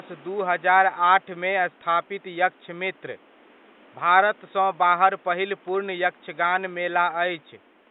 दू हजार आठमे स्थापित यक्षमित्र, भारतसँ बाहर पहिल पूर्ण यक्षगान मेला अछि।